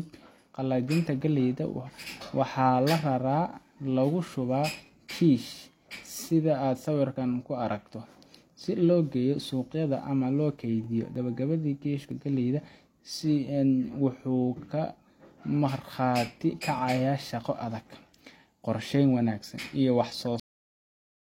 qalajinta, galleyda waxaa la raraa oo lagu shubaa kiish sida kan aad sawirka ku aragto, si loo geeyo suuqyada ama loo keydiyo. Gabagabadii, kiishka galleyda ahi wuxuu ka markhaati kacayaa shaqo adag, qorsheyn wanaagsan, iyo wax-soo-saar